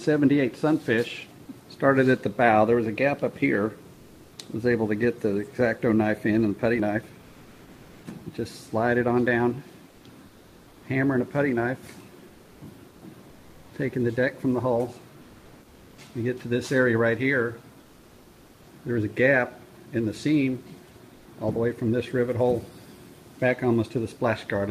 78 Sunfish. Started at the bow. There was a gap up here. I was able to get the X-Acto knife in and the putty knife. Just slide it on down. Hammer and a putty knife. Taking the deck from the hull. We get to this area right here. There's a gap in the seam all the way from this rivet hole back almost to the splash guard